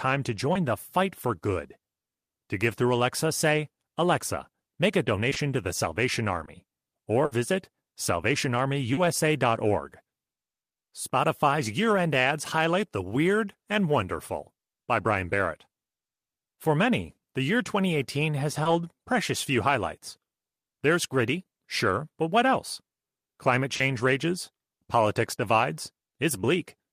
time to join the fight for good. To give through Alexa, say, Alexa, make a donation to the Salvation Army, or visit salvationarmyusa.org. Spotify's year end ads highlight the weird and wonderful by Brian Barrett. For many, the year 2018 has held precious few highlights. There's Gritty, sure, but what else? Climate change rages, politics divides, it's bleak.